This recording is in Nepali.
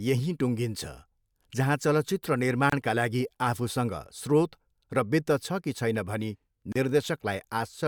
यहीँ टुङ्गिन्छ, जहाँ चलचित्र निर्माणका लागि आफूसँग स्रोत र वित्त छ कि छैन भनी निर्देशकलाई आश्चर्य